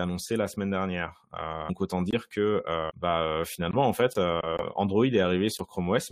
annoncé la semaine dernière. donc, autant dire que bah, finalement, en fait, Android est arrivé sur Chrome OS,